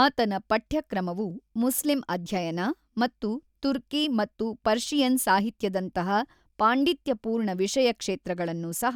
ಆತನ ಪಠ್ಯಕ್ರಮವು ಮುಸ್ಲಿಂ ಅಧ್ಯಯನ ಮತ್ತು ತುರ್ಕಿ ಮತ್ತು ಪರ್ಷಿಯನ್ ಸಾಹಿತ್ಯದಂತಹ ಪಾಂಡಿತ್ಯಪೂರ್ಣ ವಿಷಯಕ್ಷೇತ್ರಗಳನ್ನು ಸಹ